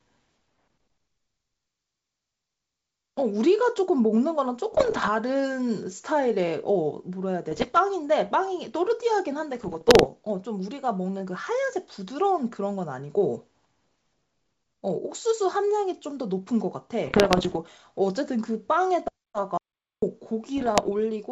어, 우리가 조금 먹는 거랑 조금 다른 스타일의 어, 뭐라 해야 되지? 빵인데 빵이 또르띠아긴 한데 그것도 어, 좀 우리가 먹는 그 하얀색 부드러운 그런 건 아니고 어, 옥수수 함량이 좀 더 높은 것 같아. 그래가지고, 어쨌든 그 빵에다가, 오, 고기라 올리고,